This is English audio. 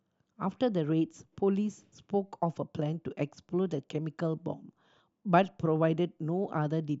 after the raids police spoke of a plan to explode a chemical bomb but provided no other